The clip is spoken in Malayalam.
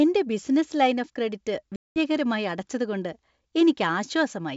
എന്‍റെ ബിസിനസ്സ് ലൈൻ ഓഫ് ക്രെഡിറ്റ് വിജയകരമായി അടച്ചതുകൊണ്ട് എനിക്ക് ആശ്വാസമായി